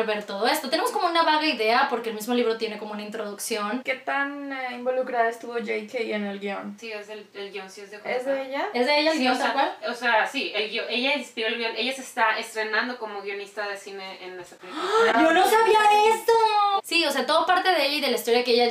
ver todo esto. Tenemos como una vaga idea porque el mismo libro tiene como una introducción. ¿Qué tan eh, involucrada estuvo J.K. en el guión? Sí, es el, el guión, sí es de ¿Es de ella? ¿Es de ella el sí, guión o sea, O sea, sí, el ella inspiró el Ella se está estrenando como guionista de cine en esa película. ¡Yo no sabía esto! Sí, o sea, todo parte de ella y de la historia que ella